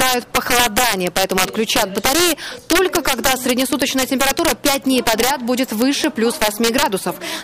ожидают похолодания, поэтому отключат батареи только когда среднесуточная температура 5 дней подряд будет выше плюс 8 градусов.